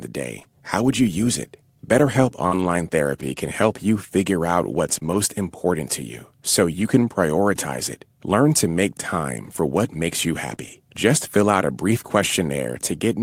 the day, how would you use it? BetterHelp Online Therapy can help you figure out what's most important to you so you can prioritize it. Learn to make time for what makes you happy. Just fill out a brief questionnaire to get